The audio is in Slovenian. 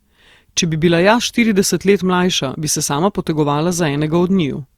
Če bi bila jaz štirideset let mlajša, bi se sama potegovala za enega od njiju.